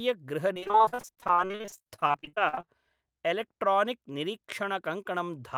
दिवसीयगृहनिरोधस्थाने स्थापिता, एलेक्ट्रानिक् निरीक्षणकङ्कणं